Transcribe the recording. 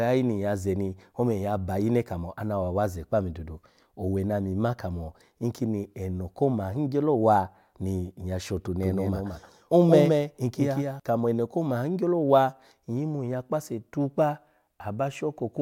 yayi ni nyya ze ni ome nyya ba ayine kamo ana wa wa ze kpa ami dudu. Owe ni ami ma kamo nkini eno koma hin gyelo wa ni nyya shotunele ni oma ome nki ya kamo eno koman gyelo wa nyyimu nyya kpa ase tukpa aba shoko ko